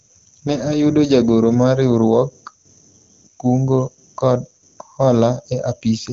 ne ayudo jagoro mar riwruog kungo kod hola e apise